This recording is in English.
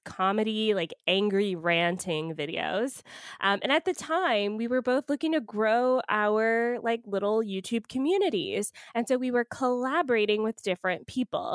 comedy, like angry ranting videos. Um, and at the time, we were both looking to grow our like little YouTube communities. And so we were collaborating with different people,